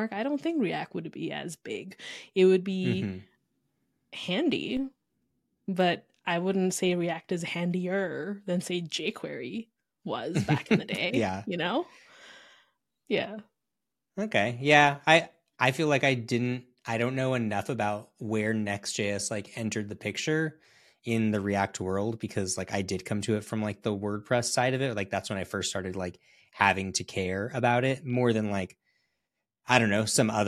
I don't think React would be as big. It would be mm-hmm. handy, but I wouldn't say React is handier than say jQuery was back in the day. yeah. You know? Yeah. Okay. Yeah. I I feel like I didn't I don't know enough about where Next.js like entered the picture in the React world because like I did come to it from like the WordPress side of it. Like that's when I first started like having to care about it more than like I don't know, some